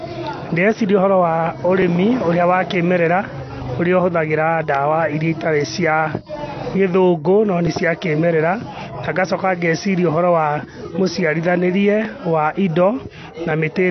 Ndĩreciria ũhoro wa, ũrĩmi ũrĩa wa kĩmerera, ũrĩa ũhũthagira ndawa iria itarĩ cia, gĩthũngũ, no nĩ cia kĩmerera. Na ngacoka ngeciria ũhoro wa, mũciarithanĩrie wa indo na mĩtĩ